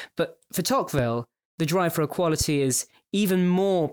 But for Tocqueville, the drive for equality is even more